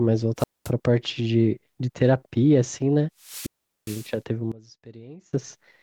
mais voltado pra parte de, de terapia, assim, né? já teve umas experiências.